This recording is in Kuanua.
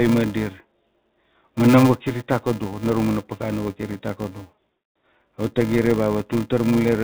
ma dir ma nam vakiri takodo na raumana pakana vakiri takodo. Avata gire ba va tul tar mule